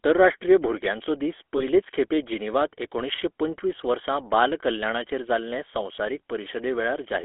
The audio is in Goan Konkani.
आंतरराश्ट्रीय भुरग्यांचो दीस पयलेच खेपे जिनिव्हांत एकुणिशें पंचवीस वर्सा बाल कल्याणाचेर जाल्ले संवसारीक परिशदे वेळार जाहीर